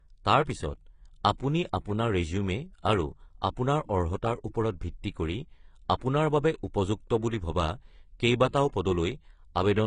তাৰ পিছত আপুনি আপোনাৰ ৰেজ্যুমে আৰু আপোনাৰ অৰ্হতাৰ ওপৰত ভিত্তি কৰি আপোনাৰ বাবে ভাল হ’ব বুলি ভবা কেইবাটাও পদলৈ